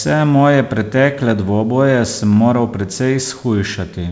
moje pretekle dvoboje sem moral precej shujšati.